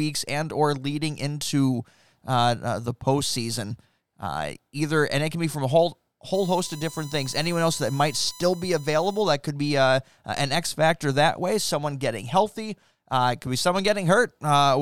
weeks and or leading into uh, uh the postseason. Uh, either and it can be from a whole whole host of different things. Anyone else that might still be available that could be uh, an X factor that way. Someone getting healthy. it could be someone getting hurt